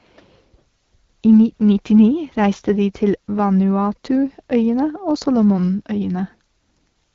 I 1999 reiste de til Vanuatuøyene og Solomonøyene.